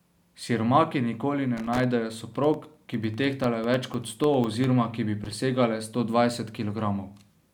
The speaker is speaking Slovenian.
Siromaki nikoli ne najdejo soprog, ki bi tehtale več kot sto oziroma ki bi presegale sto dvajset kilogramov.